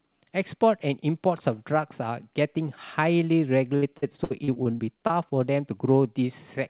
export and imports of drugs are getting highly regulated so it would be tough for them to grow this segment